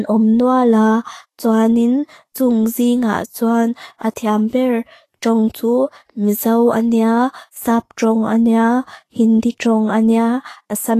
om nua la, tsua nin, Tsung zi nga tsuan, a tiam ber, tsung tsu, misau anya, sap tsung anya, hindi tsung anya, asamish